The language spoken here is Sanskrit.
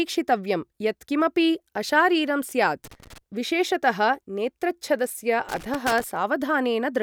निरीक्षितव्यं यत् किमपि अशारीरं स्यात्, विशेषतः नेत्रच्छदस्य अधः सावधानेन